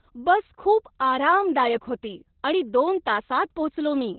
बस खूप आरामदायक होती आणि दोन तासांत पोचलो मी.